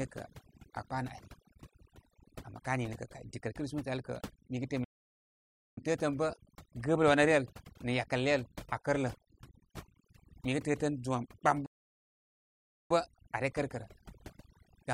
niŋkə kə aa kpanə ani. Ama ká nini rə kə kay dikəl kristmiti al kə mi kə təə min mi təə tən bə gəbal wanə ryə al nə yakəl ləy al a kərlə. Mikə təə tən zum am ɓam bə aa re kərkərə.